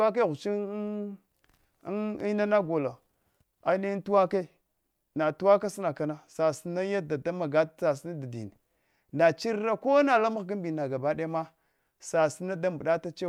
tulakya ghuchi an lnang gola ainihi tuwakya natuwaka snakana sasina yada-damagata sasina dadine nadurra kona ala mghga mbin gaba ɗayana sasina danɓaɗachewa